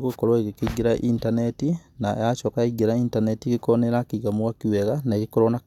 ĩgũgĩkorwo ĩgĩkĩingĩra intaneti na yacoka yaingĩra intaneti, igĩkorwo nĩ ĩrakĩiga mwaki wega, na igĩkorwo na